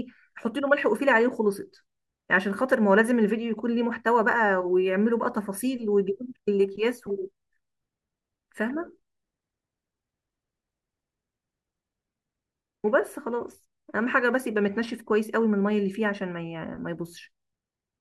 حطي له ملح وقفلي عليه وخلصت يعني عشان خاطر ما هو لازم الفيديو يكون ليه محتوى بقى ويعملوا بقى تفاصيل ويجيبوا لك الاكياس و- فاهمه وبس خلاص اهم حاجه بس يبقى متنشف كويس قوي من الميه اللي فيه عشان ما ي- ما يبصش